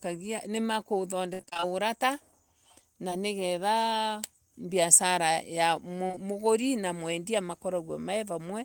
makothondeka niketha mbiasara ya muguri na mwendia mukoragwe me ramwe